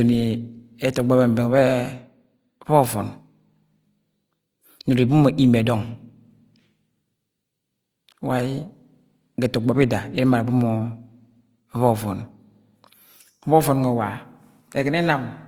etoni etọgbọ bẹng–bẹng be bọ ọvọn nuo ibo mọ imiẹ dọng, why ga ẹtọgbọ bida dmo abo mọ bọ ọvọn, bọ ọvọn egogono